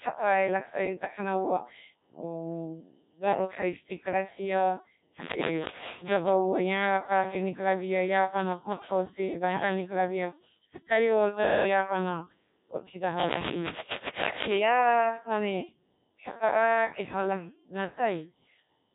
छतराए लग्सै, जखना उव गरोथरिसे टिकणसिय हसे जब उव याडा पार्के निकणबिय यापन होथवासे बाहारा निकणबिय हसे चरिओरी चरिओरी यापन ओथिजा हलही पखिया यासने छेतराके हलही नचै ।